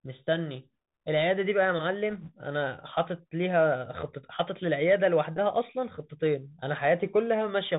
مستني العيادة دي بقى يا معلم أنا حاطط ليها خطة حاطط للعيادة لوحدها أصلا خطتين أنا حياتي كلها ماشية